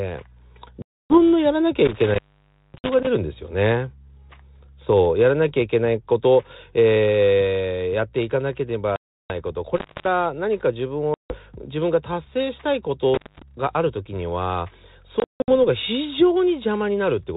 で、分のやらなきゃるんですよね。そうやらなきゃいけないこと、えー、やっていかなければないことこら何か自分を自分が達成したいことがある時にはそういうものが非常に邪魔になるって